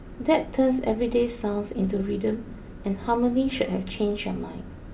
that turns everyday sounds into rhythm and harmony should have changed your mind